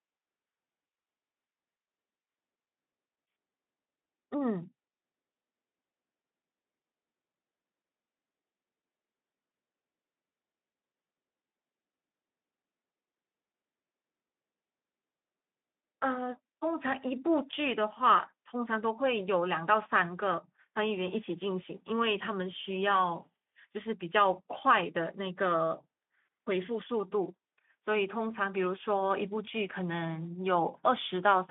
嗯。呃，通常一部剧的话，通常都会有两到三个翻译员一起进行，因为他们需要就是比较快的那个回复速度，所以通常比如说一部剧可能有二十到三